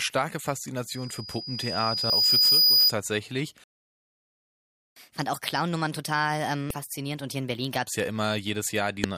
starke Faszination für Puppentheater auch für Zirkus tatsächlich. Fand auch Clownnummern total ähm, faszinierend und hier in Berlin gab es ja immer jedes Jahr diesen,